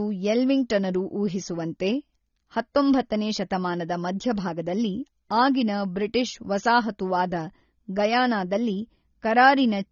ಯೆಲ್ವಿಂಗ್‌ಟನರು ಊಹಿಸುವಂತೆ ಹತೊಂಬತ್ತನೇ ಶತಮಾನದ ಮಧ್ಯಭಾಗದಲ್ಲಿ ಆಗಿನ ಬ್ರಿಟಿಷ್ ವಸಾಹತುವಾದ ಗಯಾನಾದಲ್ಲಿ ಕರಾರಿನ